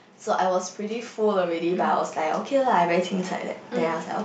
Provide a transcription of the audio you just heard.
so I was pretty full already but I was like okay lah I very then I was like